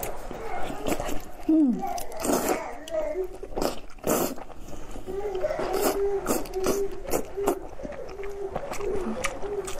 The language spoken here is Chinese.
嗯。